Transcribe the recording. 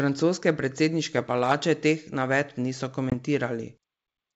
francoske predsedniške palače teh navedb niso komentirali.